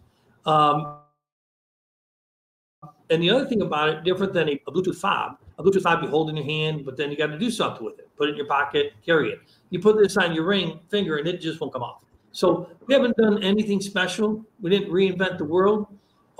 Um, and the other thing about it, different than a, a Bluetooth fob, a Bluetooth five you hold in your hand, but then you got to do something with it. Put it in your pocket, carry it. You put this on your ring finger, and it just won't come off. So we haven't done anything special. We didn't reinvent the world.